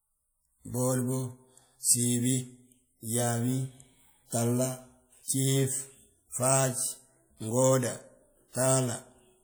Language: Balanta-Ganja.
bwoodibo, gsiibi, yaabi gtahla, gjiif, faaj, ngooda, gtahla,